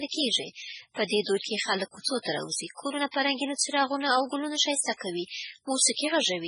کېږي. په دې دود کې خلک کوڅو ته راوځي، کورونه په رنګینو څراغونو او ګلونو ښایسته کوي، موسیقي غږوي،